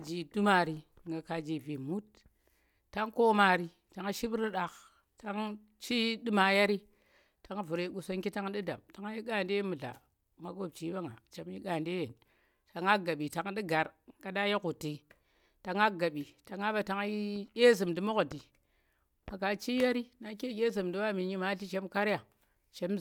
ji dumari nga ka nji vii mut tang koo mari tang ship run dagh tang ndu̱ma yari tang vu̱r ye Qusonggi tang nɗu ndam tang yi ngaɗi ye munla makopchi mbanga chem shi Qaadi ye yen ta nga gaɓi tang ndu nggar ta nga yi ghu̱ti ta nga gaɓi ta nga ɓa tang yi ɗye zu̱mndi mu̱kdi nga ka chi yari nake ɗye zu̱mndi wami nyimatli chem karya chem